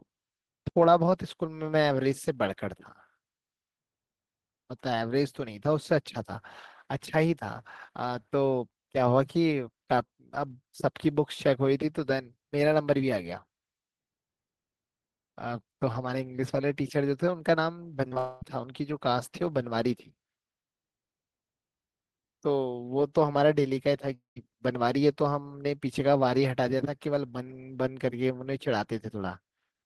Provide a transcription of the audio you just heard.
थोड़ा बहुत स्कूल में मैं एवरेज से बढ़कर था मतलब एवरेज तो नहीं था उससे अच्छा था अच्छा ही था अ, तो क्या हुआ कि काप, अब सबकी बुक्स चेक हो रही थी तो देन मेरा नंबर भी आ गया अ, तो हमारे इंग्लिश वाले टीचर जो थे उनका नाम बनवारी था उनकी जो कास्ट थी वो बनवारी थी तो वो तो हमारा डेली का ही था बनवारी है तो हमने पीछे का वारी हटा दिया था केवल बन बन करके उन्हें चिढ़ाते थे थोड़ा